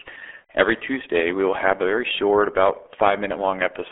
Every Tuesday, we will have a very short, about five minute long episode